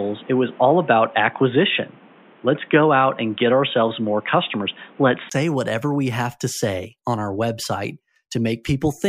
it was all about acquisition Let's go out and get ourselves more customers. Let's say whatever we have to say on our website to make people think